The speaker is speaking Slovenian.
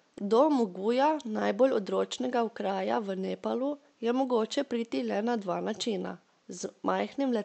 Do Muguja, najbolj odročnega okraja v Nepalu, je mogoče priti le na dva načina, z majhnim